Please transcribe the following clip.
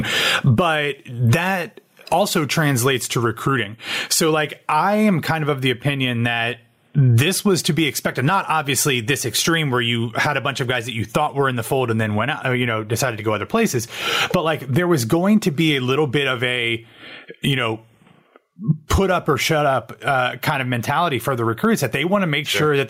but that also translates to recruiting. So like I am kind of of the opinion that this was to be expected, not obviously this extreme where you had a bunch of guys that you thought were in the fold and then went out, you know, decided to go other places, but like there was going to be a little bit of a, you know, put up or shut up uh, kind of mentality for the recruits that they want to make sure. sure that